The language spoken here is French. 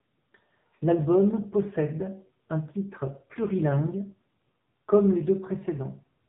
L'album possède un titre plurilingue, comme les deux précédents.